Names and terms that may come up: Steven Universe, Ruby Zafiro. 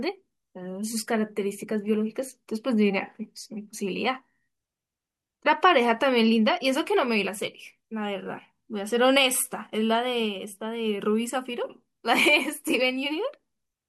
eh, sus características biológicas, entonces pues yo diría, "Ay, pues, mi posibilidad. La pareja también linda, y eso que no me vi la serie, la verdad. Voy a ser honesta, es la de esta de Ruby Zafiro, la de Steven Universe.